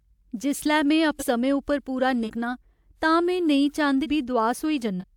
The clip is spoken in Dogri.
जिसलै में अपना समें उप्पर पूरा सकनां तां में नेईं चांह्दे बी दुआस होई जन्नां।